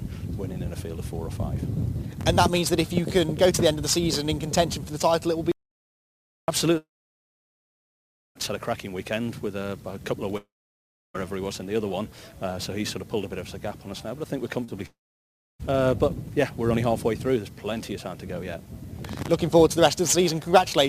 winning in a field of four or five. And that means that if you can go to the end of the season in contention for the title, it will be Absolutely, Matt's had a cracking weekend with a, a couple of wherever he was in the other one, uh, so he's sort of pulled a bit of a gap on us now. But I think we're comfortably Uh, but yeah, we're only halfway through. There's plenty of time to go yet. Looking forward to the rest of the season. Congratulations.